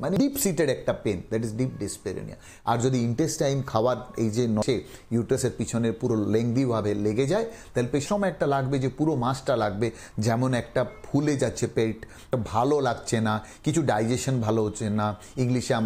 মানে deep seated একটা pain that is deep dyspareunia আর যদি ইন্টেস্টাইন খাওয়ার এই যে এসে ইউট্রেসের পিছনের পুরো লেংদিভাবে লেগে যায় তাহলে পেশেন্টের সবসময় একটা লাগবে যে পুরো মাছটা লাগবে যেমন একটা ফুলে যাচ্ছে পেট একটা ভালো লাগছে না কিছু ডাইজেশন ভালো হচ্ছে না ইংলিশে আমরা